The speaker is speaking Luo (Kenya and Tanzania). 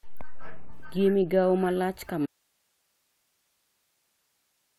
Gi migawo malach kamano,